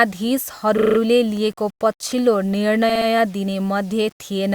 न्यायाधीशहरूले लिएको पछिल्लो निर्णय दिनेमध्ये थिएनन्।